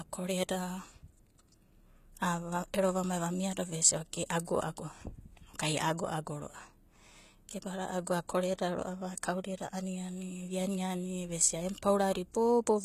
vakoreda va'ero vamai vakoreda va'ero vamai vamiado vesia okei agoago inokai agoago ro'ava. Gebada a'ago akore da ro'ava kauda eda ani vesia em paura boudadai